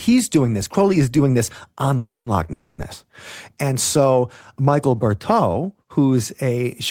he's doing this. Crowley is doing this on Loch Ness, and so Michael Bertiaux, who's a